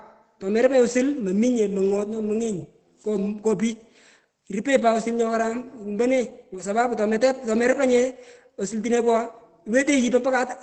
tomeru panyinye osul mominye mongot nyoimongenyi ngo ngo pich rupenyi pat osul nyokaram mpore kwa sapu tometep tomerupanyinye osultinekwo wetenyi mpaka ata